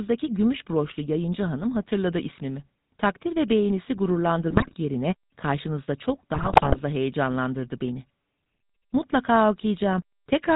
Yanınızdaki gümüş broşlu yayıncı hanım hatırladı ismimi. Takdir ve beğenisi gururlandırmak yerine karşınızda çok daha fazla heyecanlandırdı beni. Mutlaka okuyacağım. Tekrardan